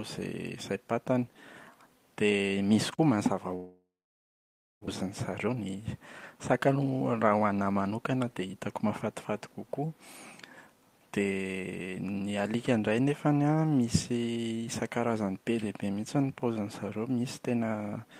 izay saim-patany dia misy koa mazava paozin’izareo. Ny saka aloha ho ana manokana dia hitako mahafatifaty kokoa, dia ny alika indray nefany an misy isan-karazany be dia be mihitsy ny paozin’izareo, misy tena